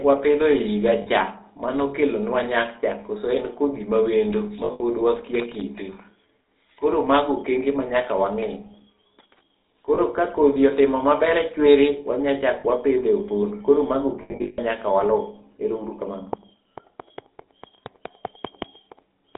wapidho e higa cha mane okelo nwa nyak cha koso en kodhi mawendo ma pod wakia kite. Koro mago okenge manyaka wang'i. Ka kodhi otimo maber e chwiri wanya chak wapidhe e opon. Koro mago okenge manyaka walu erouru kamano.